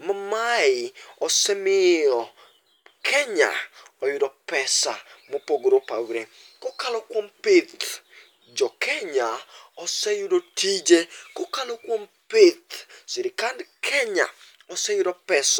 ma maye osemiyo Kenya oyudo pesa mopogore opogore. Kokalo kuom pith, Jokenya oseyudo tije .Kokalo kuom pith, sirikand Kenya oseyudo pesa.